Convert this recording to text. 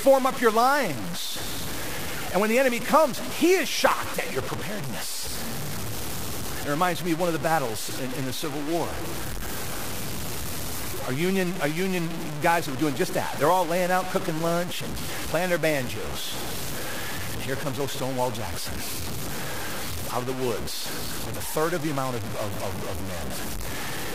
form up your lines. And when the enemy comes, he is shocked at your preparedness. It reminds me of one of the battles in, in the Civil War. Our union, our union guys were doing just that, they're all laying out cooking lunch and playing their banjos. And here comes old Stonewall Jackson out of the woods with a third of the amount of, of, of, of men.